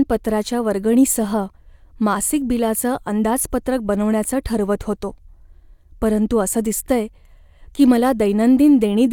वर्तमानपत्राच्या वर्गणीसह मासिक बिलाचं अंदाजपत्रक बनवण्याचं ठरवत होतो, परंतु असं दिसतंय की मला दैनंदिन देणी